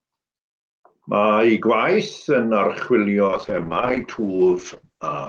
Mae ei gwaith yn archwilio themâu twf a